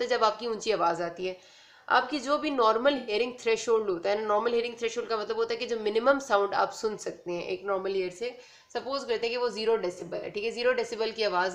है जब आपकी ऊंची आवाज़ आती है आपकी जो भी नॉर्मल हेयरिंग थ्रेश होता है नॉर्मल हेयरिंग थ्रेश का मतलब होता है कि जो मिनिमम साउंड आप सुन सकते हैं एक नॉर्मल ईयर से सपोज करते हैं कि वो जीरो डेसिबल है ठीक है जीरो डेसिबल की आवाज़